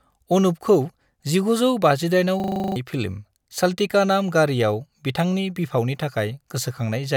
अनूपखौ 1958आव film Chalti Ka Naam गाड़ीआव बिथांनि बिफावनि थाखाय गोसोखांनाय